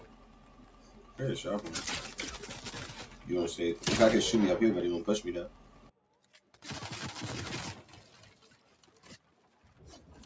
shot from. You know what i The guy can shoot me up here, but he won't push me down.